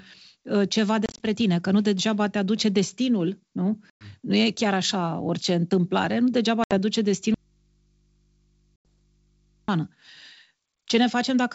Uh, ceva despre tine, că nu degeaba te aduce destinul, nu? Mm. Nu e chiar așa orice întâmplare, nu degeaba aduce destinul persoană. Ce ne facem dacă